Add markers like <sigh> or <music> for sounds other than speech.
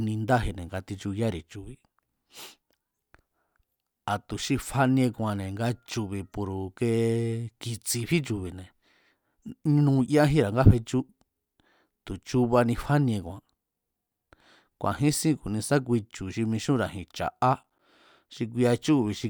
tinindájine̱ nga tichuyári̱ chu̱bi̱ <noise> a̱ tu̱ xi fanie ku̱a̱nne̱ nga chu̱bi̱ pu̱ru̱ kee ki̱tsi fí chu̱bi̱ne̱, nuyájínra̱a nga fechú tu̱ chubani fánie ku̱a̱n ku̱a̱jínsín ku̱nisá kui chu̱ xi mixúnra̱ji̱n cha̱'á xi kuia chúu̱bi̱ xi